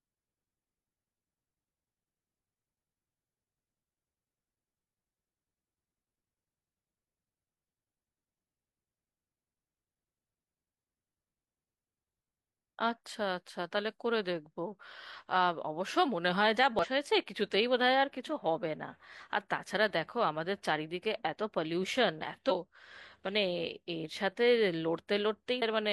আচ্ছা আচ্ছা তাহলে করে দেখবো আহ, অবশ্য মনে হয় যা হয়েছে কিছুতেই বোধহয় আর কিছু হবে না আর তাছাড়া দেখো আমাদের চারিদিকে এত পলিউশন এত মানে এর সাথে লড়তে লড়তেই মানে